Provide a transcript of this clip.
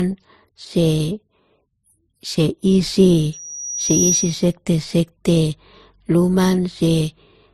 se isi se isi sekte sekte. Luman se,